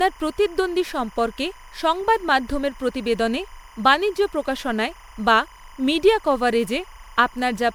প্রতিদ্বন্দ্বী সম্পর্কে সংবাদমাধ্যমের প্রতিবেদনে, বাণিজ্য প্রকাশনায় বা মিডিয়া কভারেজে আপনার যা